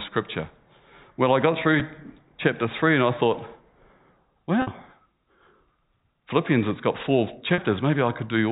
scripture. Well, I got through chapter three and I thought, wow, Philippians, it's got four chapters. Maybe I could do